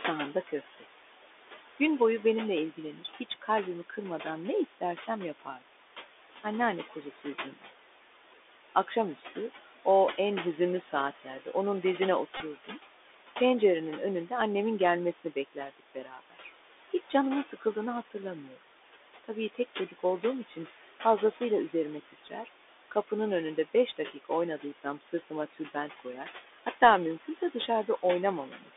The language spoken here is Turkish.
sahanda köfte. Gün boyu benimle ilgilenir, hiç kalbimi kırmadan ne istersem yapardı. Anneanne kuzusuydum ben. Akşamüstü o en hüzünlü saatlerde onun dizine otururdum. Pencerenin önünde annemin gelmesini beklerdik beraber. Hiç canımın sıkıldığını hatırlamıyorum. Tabii tek çocuk olduğum için fazlasıyla üzerime titrer. Kapının önünde beş dakika oynadıysam sırtıma tülbent koyar, hatta mümkünse dışarıda oynamamamı